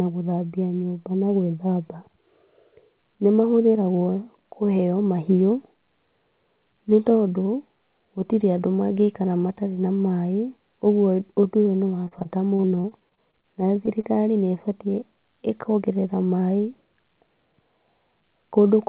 na gũthambia nyumba na gwĩthamba. Nĩmahũthĩragwo kũheo mahiũ, nĩ tondũ gũtirĩ andũ mangĩikara matarĩ na maaĩ. Ũguo ũndũ ũyũ nĩ wa bata mũno, na thirikari, nĩ ĩbatatiĩ ĩkongerera maaĩ, kũndũ